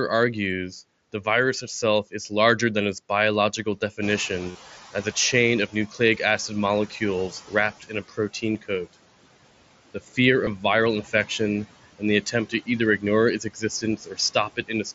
argues, the virus itself is larger than its biological definition as a chain of nucleic acid molecules wrapped in a protein coat. The fear of viral infection and the attempt to either ignore its existence or stop it in its